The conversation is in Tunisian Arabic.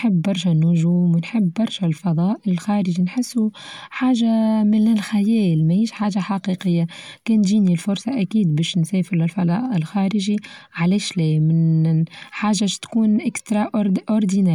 نحب برشا النچوم ونحب برشا الفضاء الخارچ نحسو حاچة من الخيال ماهيش حاچة حقيقية، كان تچيني الفرصة أكيد باش نسافر للفضاء الخارچى علاشلى بنحاچة ايش تكون إكسترا أوردينار